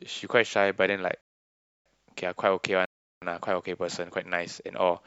she quite shy but then like okay lah quite okay one lah quite okay person quite nice and all